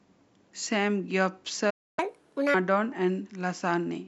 Samgyeopsal Unadon and Lasagna